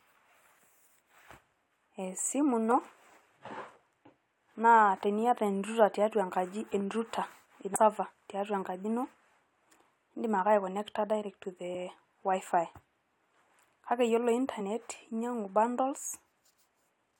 esimu ino naa teniata e router tiatua enkaji e router ina server tiatua enkaji ino indim ake aiconnecta )direct to the wifi kake iyiolo internet inyiangu bundles